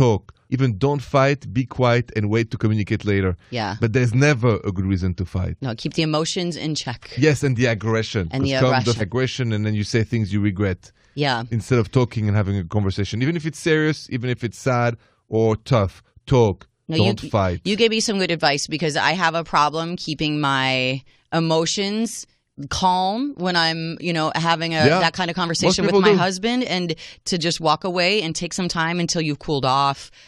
talk. Even don't fight, be quiet and wait to communicate later. Yeah. But there's never a good reason to fight. No, keep the emotions in check. Yes, and the aggression. And the aggression. the aggression, and then you say things you regret. Yeah. Instead of talking and having a conversation, even if it's serious, even if it's sad or tough, talk, no, Don't you, fight. You gave me some good advice because I have a problem keeping my emotions calm when I'm, you know, having a yeah. that kind of conversation with my do. husband and to just walk away and take some time until you've cooled off